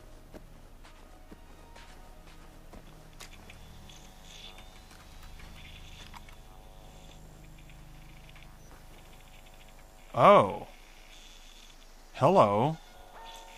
Oh. Hello.